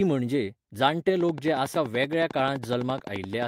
म्हणजे, जाणटे लोक जे आसात वेगळ्या काळांत जल्माक आयिल्ले